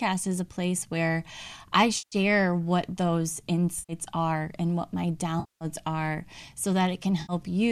is a place where I share what those insights are and what my downloads are so that it can help